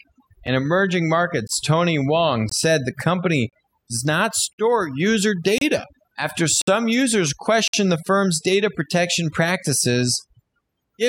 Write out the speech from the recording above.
and emerging markets, Tony Wang, said the company does not store user data after some users questioned the firm's data protection practices,